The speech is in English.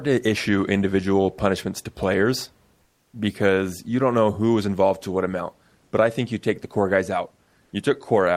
to issue individual punishments to players because you don't know who was involved to what amount. But I think you take the core guys out. You took core